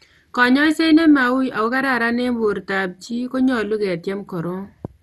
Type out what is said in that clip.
Konyaiset nemai ui ako kararan en borto ab chi konyolu ketyem koron